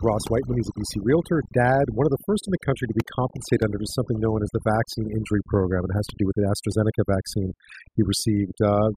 Ross Wightman. He's a BC realtor, dad, one of the first in the country to be compensated under something known as the Vaccine Injury Program. And it has to do with the AstraZeneca vaccine he received uh,